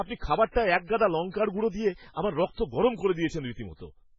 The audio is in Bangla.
আপনি খাবারটায় একগাদা লঙ্কার গুঁড়ো দিয়ে আমার রক্ত গরম করে দিয়েছেন রীতিমতো!